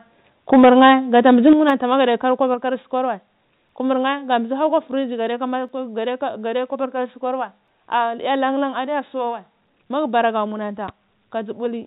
teumurne nga mbe mananta ma aga pu akwa kariri sukwar hamur nne nnga mbizi haw ahwa friji kaɗira ya ka karir sunwe wai a ya lan lanadiyasuwa wai magu bara ma ga munanta aagibuli